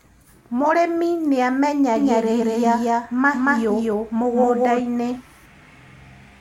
mũrĩmi nĩamenyagiriria mahiũ mũgũnda-inĩ